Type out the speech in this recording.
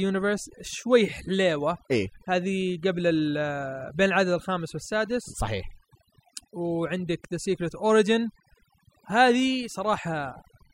يونيفرس شوي حليوه ايه هذه قبل آه، بين العدد الخامس والسادس صحيح وعندك ذا سيكريت اوريجن هذه صراحه